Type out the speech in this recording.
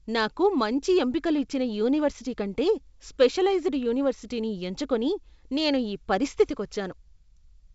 నాకు మంచి ఎంపికలు ఇచ్చిన యూనివర్సిటీ కంటే స్పెషలైజ్ద్ యూనివర్సిటీని ఎంచుకొని నేను ఈ పరిస్థితికొచ్చాను.